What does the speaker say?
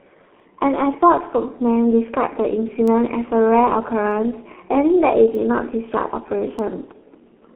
an airport spokesman described incident as a rare occurrence adding that it did not disrupt operations